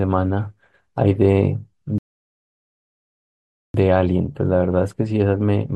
semana ahí de, de Alien. Pues la verdad es que sí, esas me,